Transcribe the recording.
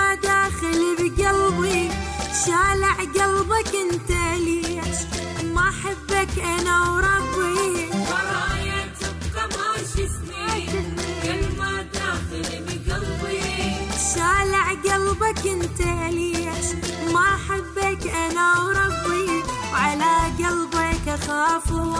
داخل بقلبي شالع قلبك انا وربي ورايا تبقى ماشي سنين كل ما داخل بقلبي شالع قلبك انت ليش ما حبك انا وربي وعلى قلبك اخاف